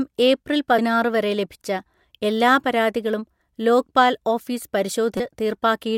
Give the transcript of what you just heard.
April‍ പതിനാറു വരെ ലഭിച്ച എല്ലാ പരാതികളും ലോക്പാല്‍ ഓഫീസ് പരിശോധിച്ച് തീര്‍പ്പാക്കിയിട്ടുണ്ട്.